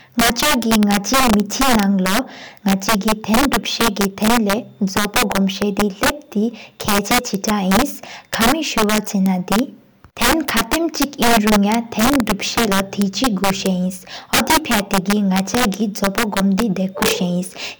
ནག་ཚ་གི་ན་ཅི་མེད་ཆེ་ནང་ལོ། ནག་ཅི་གི་ཐེན་དུབ་ས་། གཟོ་བ་གུམ་ས་དེ་ལབ་ཏེ་མཁན་ཆེ་ཏག་གཅིག་ཡིན། ཀ་མི་སུ་བ་ཆེ་ན་དེ་ཐེན་ཁ་ཏམ་གཅིག་ཡིན་རུ། ཐེན་དུབ་ས་ལོ་ཐེ་ཆེ་གུ་ས་སྟ་སྐྲེན་ཆེ་ཏག་ཅིག་ཡིན། ནག་ཚ་གི་གཟོ་བ་གུམ་དེ་གི་ནེ་ཇུའ་ས་ཡིན།